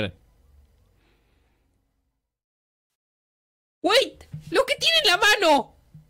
¡Wait! ¡Lo que tiene en la mano!